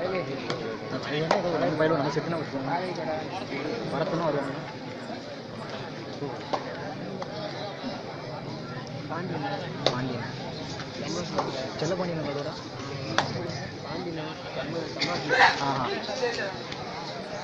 Chellapandian